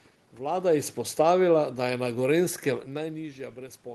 Vlada izpostavila, da je na Gorenjskem najnižja